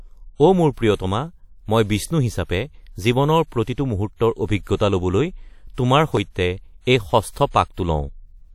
অ’! মোৰ প্ৰিয়তমা, মই, বিষ্ণু হিচাপে, জীৱনৰ প্ৰতিটো মুহূৰ্তৰ অভিজ্ঞতা ল'বলৈ তোমাৰ সৈতে এই ষষ্ঠ পাকটো লওঁ।